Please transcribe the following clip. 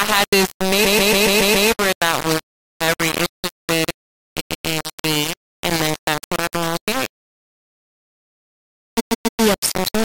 I had this neighbor that was very interested in me. And then that's when I knew I was gay. The upstairs